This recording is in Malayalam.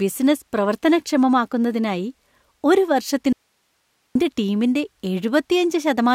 ബിസിനസ്സ് പ്രവർത്തനക്ഷമമാക്കുന്നതിനായി ഒരു വർഷത്തിനുള്ളിൽ എന്‍റെ ടീമിന്‍റെ എഴുപത്തിയഞ്ച് ശതമാനം